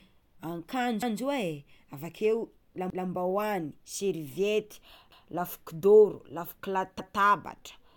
ankanjo e, avakeo, lambahoany, serviety, lafi-kodôro, lafika latabatra.